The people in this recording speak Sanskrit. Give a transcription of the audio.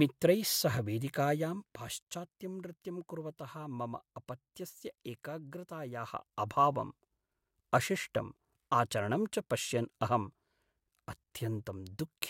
मित्रैः सह वेदिकायां पाश्चात्त्यं नृत्यं कुर्वतः मम अपत्यस्य एकाग्रतायाः अभावं, अशिष्टम् आचरणं च पश्यन् अहम् अत्यन्तं दुःखितः